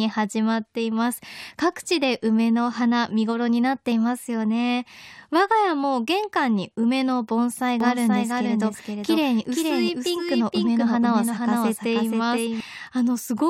始まっています各地で梅の花見ごろになっていますよね我が家も玄関に梅の盆栽があるんですけれど綺麗に薄いピンクの梅の花を咲かせていますあのすご